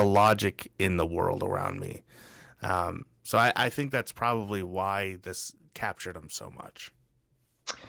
logic in the world around me. Um, so I, I think that's probably why this captured him so much.